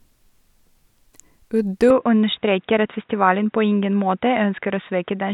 Uddu understreker at festivalen på ingen måte ønsker å svekke den